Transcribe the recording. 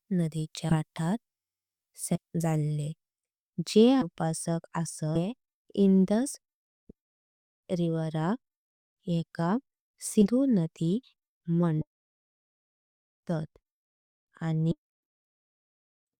नधियेच्य काठार जाल्लें जे उपासक आसात इंडस। एका सिंधु नधी म्हणात।